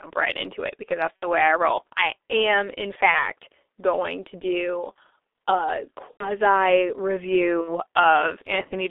jump right into it because that's the way I roll. I am, in fact, going to do a quasi review of Anthony